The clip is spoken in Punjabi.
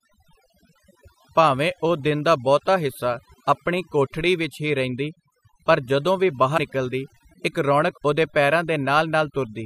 ਭਾਵੇਂ ਉਹ ਦਿਨ ਦਾ ਬਹੁਤਾ ਹਿੱਸਾ ਆਪਣੀ ਕੋਠੜੀ ਵਿਚ ਹੀ ਰਹਿੰਦੀ, ਪਰ ਜਦੋਂ ਵੀ ਬਾਹਰ ਨਿਕਲਦੀ, ਇਕ ਰੌਣਕ ਉਹਦੇ ਪੈਰਾਂ ਦੇ ਨਾਲ ਨਾਲ ਤੁਰਦੀ.